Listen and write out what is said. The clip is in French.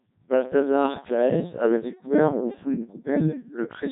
Balthazar Claës avait découvert au fond d'une coupelle, le précieux